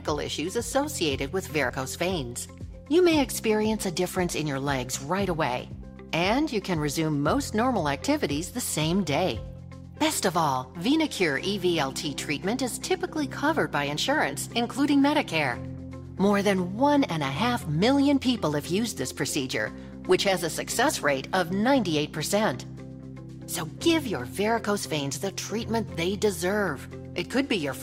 medical issues associated with varicose veins. You may experience a difference in your legs right away, and you can resume most normal activities the same day. Best of all, VenaCure EVLT treatment is typically covered by insurance, including Medicare. More than one and a half million people have used this procedure, which has a success rate of 98%. So give your varicose veins the treatment they deserve. It could be your